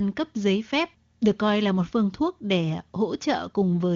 cấp giấy phép, được coi là một phương thuốc để hỗ trợ cùng